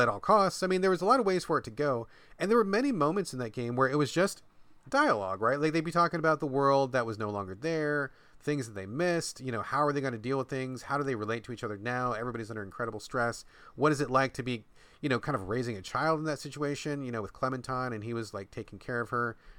at all costs i mean there was a lot of ways for it to go and there were many moments in that game where it was just dialogue right like they'd be talking about the world that was no longer there things that they missed you know how are they going to deal with things how do they relate to each other now everybody's under incredible stress what is it like to be you know, kind of raising a child in that situation, you know, with Clementine, and he was like taking care of her